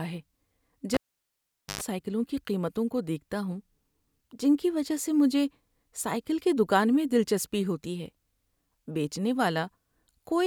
ہے سائیکلوں کی قیمتوں کو دیکھتا ہوں، جن کی وجہ سے مجھے سائیکل کی دکان میں دلچسپی ہوتی ہے۔ بیچنے والا کوئی